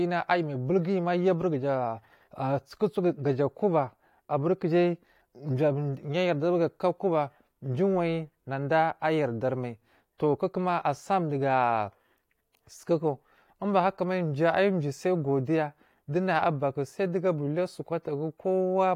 viyina ayimai bulguyi ma ayu aburigaja asuku su gaja a kuba aburi kujai jair ya yar dari dugu guba duwai nada a yardari mai towu kukoma a samdugu sukuku ubaha ba mai ciwo ayi jiyi sai godiya duna abaku sai dowugu aba luya su kutagu kowa da kowama